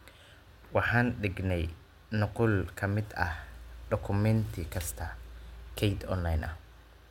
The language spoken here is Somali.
Waxaan dhignay nuqul ka mid ah dukumeenti kasta kayd online ah.